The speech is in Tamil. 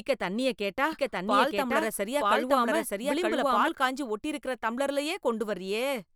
தண்ணியக் கேட்டா, பால் தம்ளரை சரியா கழுவாம, விளிம்புல பால் காய்ஞ்சி ஒட்டியிருக்கற தம்ளர்லயே, கொண்டுவர்றியே...